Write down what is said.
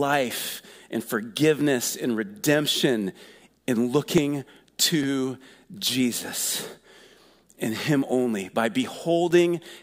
life and forgiveness and redemption in looking to Jesus in Him only, by beholding